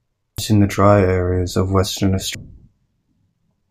lives in the dry areas of Western Australia.